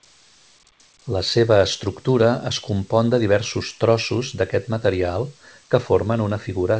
La seva estructura es compon de diversos trossos d'aquest material que formen una figura